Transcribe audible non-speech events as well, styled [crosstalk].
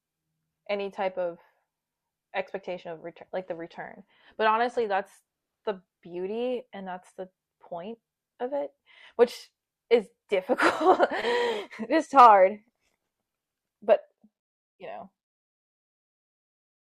any type of expectation of return like the return but honestly that's the beauty and that's the point of it which is difficult [laughs] it's hard but you know